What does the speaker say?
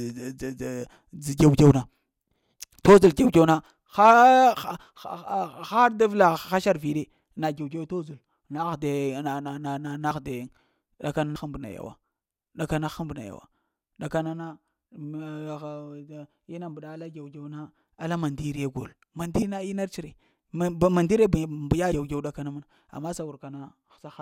dzə dew-dew na t'dzəl dew-dew na da vla hasha ar viɗe na dew-dew t'dzel na ah deyiŋ na na aghde yiŋ ɗakana na həmba naya wo ɗakana həmba naya wo ɗaka na na maha nda ina mbəɗa la dew-dew na, alla mandir gol mandiri na inats re, mand mandiri ye mbaɗa dew-dew ɗakana məna, amma sa wurka na sa ha